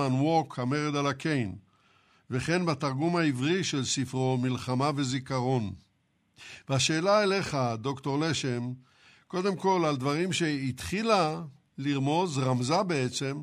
ווק, המרד על הקיין, וכן בתרגום העברי של ספרו מלחמה וזיכרון. והשאלה אליך, דוקטור לשם, קודם כל על דברים שהתחילה לרמוז, רמזה בעצם,